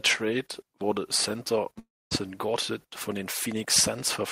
Trade wurde Center Marcin Gortat von den Phoenix Suns